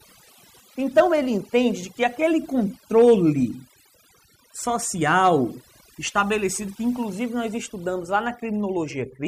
Então ele entende de que aquele controle social estabelecido, que inclusive nós estudamos lá na criminologia